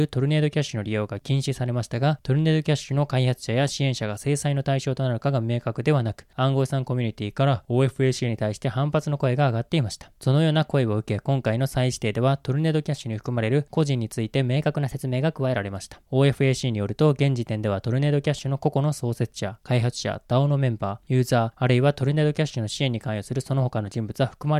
るトルネードキャッシュの利用が禁止されましたが、トルネードキャッシュの開発者や支援者が制裁の対象となるかが明確ではなく、暗号資産コミュニティから OFAC に対して反発の声が上がっていました。そのような声を受け、今回の再指定ではトルネードキャッシュに含まれる個人について明確な説明が加えられました。OFAC によると、現時点ではトルネードキャッシュの個々の創設者、開発者、DAO のメンバー、ユーザー、あるいはトルネードキャッシュの支援に関与するその他の人物は含ま